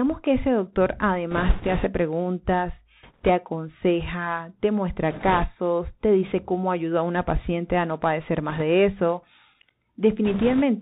que ese doctor además te hace preguntas, te aconseja, te muestra casos, te dice cómo ayuda a una paciente a no padecer más de eso. Definitivamente